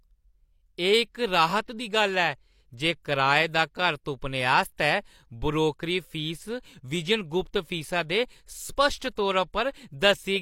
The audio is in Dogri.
एह् इक राहत दी गल्ल ऐ जे कराए दा घर तुप्पने आस्तै ब्रोकरी फीस बिजन गुप्त फीसा दे स्पश्ट तौरा पर दस्सी